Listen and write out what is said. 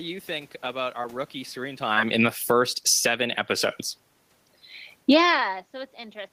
you think about our rookie screen time in the first seven episodes? Yeah, so it's interesting. I mean,